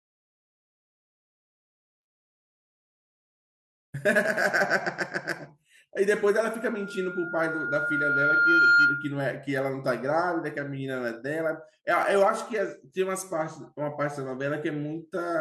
Aí depois ela fica mentindo pro pai do- da filha dela que, que, que, não é, que ela não tá grávida, que a menina não é dela. Eu, eu acho que as- tem umas partes, uma parte da novela que é muita